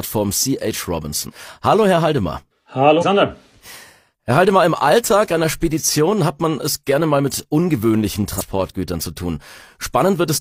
CH Robinson. Hallo, Herr Haldemar. Hallo, Alexander. Ja, halt mal, im Alltag einer Spedition hat man es gerne mal mit ungewöhnlichen Transportgütern zu tun. Spannend wird es